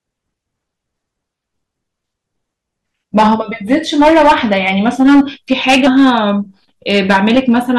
ما هو ما بتزيدش مره واحده يعني مثلا في حاجه اسمها آه، بعمل لك مثلا